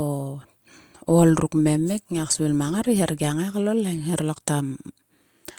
ol ruk kmemik ngiak svil mang ngar ngiagia ngai klol he. Ngir lokta